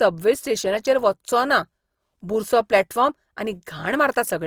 Subway स्टेशनाचेर वच्चों ना. बुरसो प्लॅटफॉर्म आनी घाण मारता सगळ्याक.